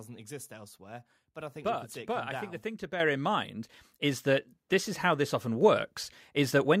doesn't exist elsewhere. But I think but but I down. think the thing to bear in mind is that this is how this often works: is that when